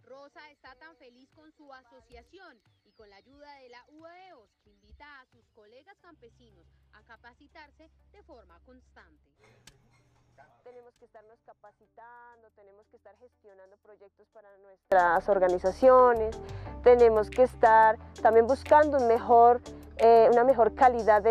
Rosa está tan feliz con su asociación y con la ayuda de la UAEOS que invita a sus colegas campesinos a capacitarse de forma constante. Tenemos que estarnos capacitando, tenemos que estar gestionando proyectos para nuestras organizaciones, tenemos que estar también buscando un mejor eh, una mejor calidad de